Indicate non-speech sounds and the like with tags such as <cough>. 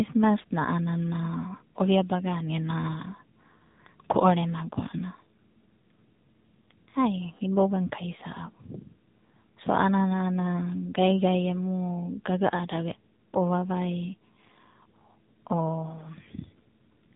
krismas a'anana ovia bagana ena ko'orena agonanai. Ai ibouganai kaisa'aku anana a'ana gaga'ada ovavai <hesitation> o